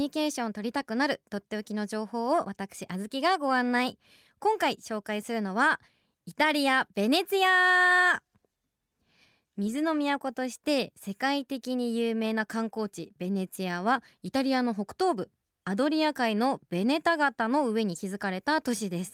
ニケーションを取りたくなるとっておきの情報を私あずきがご案内今回紹介するのはイタリアベネツィア水の都として世界的に有名な観光地ベネツィアはイタリアの北東部アドリア海のベネタ型の上に築かれた都市です